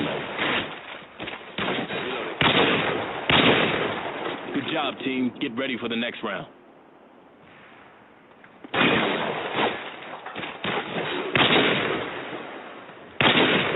Good job, team. Get ready for the next round.